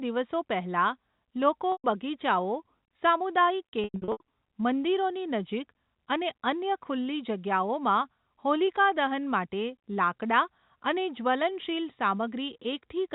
દિવસો પહેલાં, લોકો બગીચાઓ, સામુદાયિક કેન્દ્રો, મંદિરોની નજીક અને અન્ય ખુલ્લી જગ્યાઓમાં હોલિકા દહન માટે લાકડાં અને જ્વલનશીલ સામગ્રી એકઠી